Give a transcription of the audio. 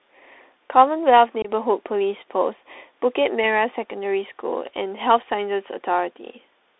Commonwealth Neighbourhood Police Post Bukit Merah Secondary School and Health Sciences Authority